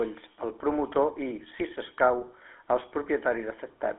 al promotor i, si escau, als propietaris afectats.